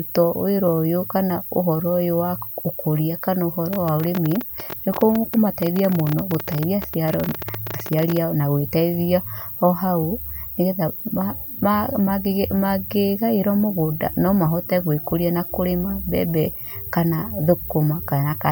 arutwo wĩra ũyũ kana ũhoro ũyũ wa ũkũria kana uhoro wa ũrĩmi, nĩ gũkũmateithia mũno gũteitia aciari aao na gwĩteithia o hau, nĩgetha mangĩgairwo mũgũnda no mahote gwĩkũria na kũrĩma mbembe kana thũkũma kana